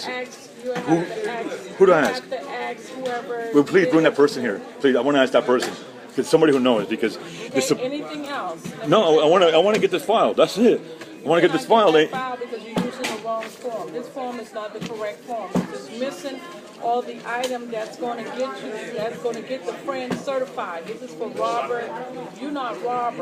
Who, who do I ask? Well, please bring that person here. Please, I want to ask that person. Because somebody who knows, because... Okay, anything else? No, I want to I wanna get this file. That's it. I want to get this file. That eh? file form. This form is not the correct form. It's missing all the item that's going to get you, that's going to get the friend certified. This is for Robert. You're not Robert.